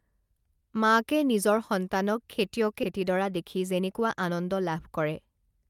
মাকে নিজৰ সন্তানক খেতিয়কে খেতিডৰা দেখি যেনেকুৱা আনন্দ লাভ কৰে